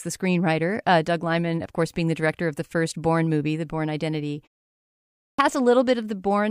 the screenwriter. Uh, Doug Liman, of course, being the director of the first Bourne movie, The Bourne Identity. has a little bit of the Bourne